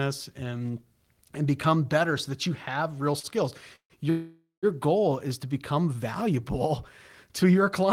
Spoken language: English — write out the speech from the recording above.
and and become better so that you have real skills. Your goal is to become valuable to your